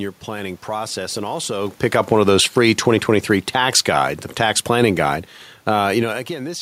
your planning process, and also pick up one of those free 2023 tax guide, the tax planning guide. Uh, you know, again, this